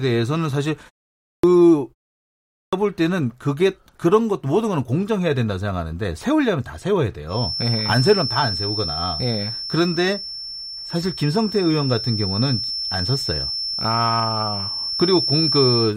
대해서는 사실 그 볼 때는 그게 그런 것도 모든 거는 공정해야 된다고 생각하는데 세우려면 다 세워야 돼요. 네. 안세우면다 안 세우거나. 네. 그런데 사실 김성태 의원 같은 경우는 안 섰어요. 아. 그리고 공, 그,